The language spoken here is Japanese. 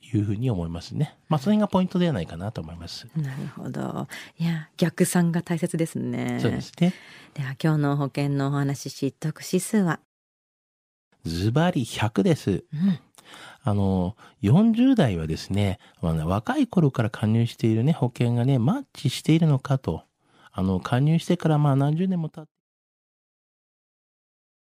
いうふうに思いますね。まあ、それがポイントではないかなと思います。なるほど。いや、逆算が大切ですね。そうですね。では、今日の保険のお話、知得指数はズバリ100です。うんあの、40代はですね、まあ、若い頃から加入しているね、保険がね、マッチしているのかと。あの、加入してからまあ何十年も経っているので、まあ一度はね、見直した方